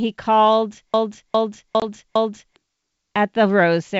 he called at the rose